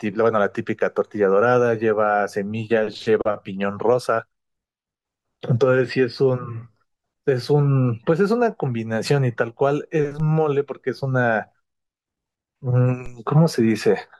ti- bueno, la típica tortilla dorada, lleva semillas, lleva piñón rosa. Entonces, sí es un, es un, pues es una combinación y tal cual es mole porque es una, mm, ¿cómo se dice?